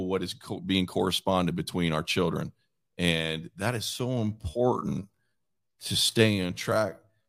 what is co- being corresponded between our children, and that is so important to stay on track.